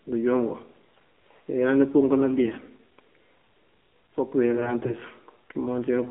ngëjongun ayëlan pëëmpunkëna been, fok këwel kálentis këëmontur